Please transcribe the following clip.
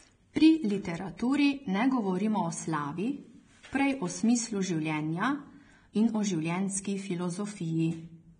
Pri literaturi ne govorimo o slavi, prej o smislu življenja in o življenjski filozofiji.